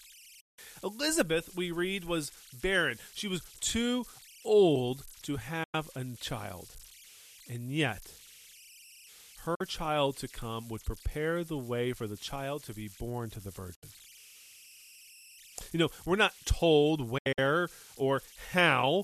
Elizabeth, we read, was barren. She was too old to have a child. And yet, her child to come would prepare the way for the child to be born to the virgin. You know, we're not told where or how